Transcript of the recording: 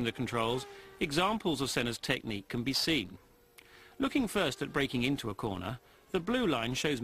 the controls, examples of Senna's technique can be seen. Looking first at braking into a corner, the blue line shows